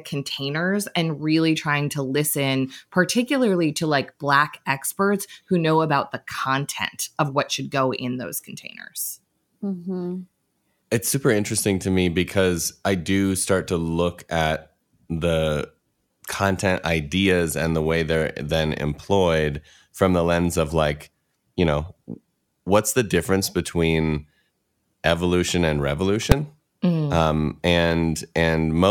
containers and really trying to listen, particularly to like Black experts who know about the content of what should go in those containers. Mm-hmm. It's super interesting to me because I do start to look at the content ideas and the way they're then employed from the lens of like, you know, what's the difference between evolution and revolution? Mm. Um, and and